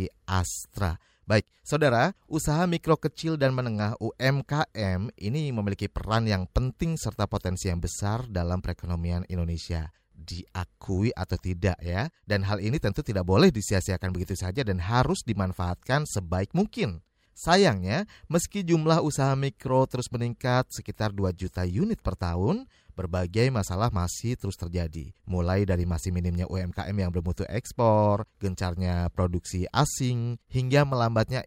Astra. Baik, saudara, usaha mikro kecil dan menengah UMKM ini memiliki peran yang penting serta potensi yang besar dalam perekonomian Indonesia diakui atau tidak ya. Dan hal ini tentu tidak boleh disia-siakan begitu saja dan harus dimanfaatkan sebaik mungkin. Sayangnya, meski jumlah usaha mikro terus meningkat sekitar 2 juta unit per tahun, berbagai masalah masih terus terjadi, mulai dari masih minimnya UMKM yang bermutu ekspor, gencarnya produksi asing, hingga melambatnya